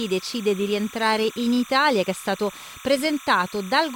decide di rientrare in Italia che è stato presentato dal